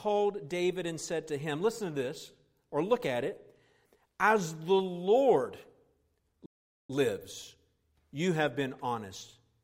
called David and said to him, Listen to this, or look at it. As the Lord lives, you have been honest.